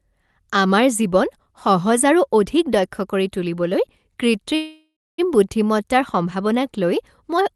আমাৰ জীৱন সহজ আৰু অধিক দক্ষ কৰি তুলিবলৈ কৃত্ৰিম বুদ্ধিমত্তাৰ সম্ভাৱনাক লৈ মই